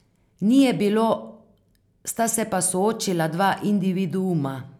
Ni je bilo, sta se pa soočila dva individuuma.